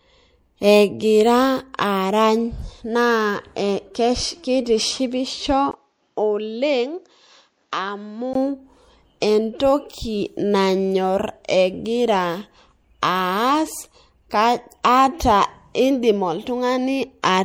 egira arany na kitishipisho oleng amu entoki nanyor egira aas, indim oltungani